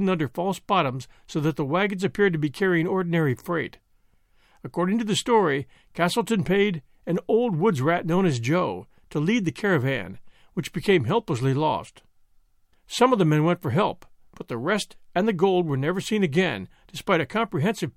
under false bottoms so that the wagons appeared to be carrying ordinary freight. According to the story, Castleton paid an old woods rat known as Joe to lead the caravan, which became helplessly lost. Some of the men went for help, but the rest and the gold were never seen again, despite a comprehensive